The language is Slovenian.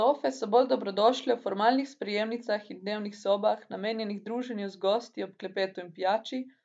Zofe so bolj dobrodošle v formalnih sprejemnicah in dnevnih sobah, namenjenih druženju z gosti ob klepetu in pijači,